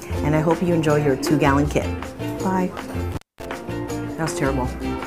and I hope you enjoy your two gallon kit. Bye. That was terrible.